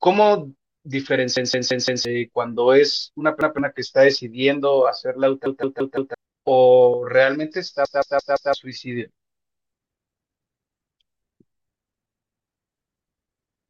¿Cómo diferencias entre cuando es una persona que está decidiendo hacer la eutanasia o realmente estamos hablando de un suicidio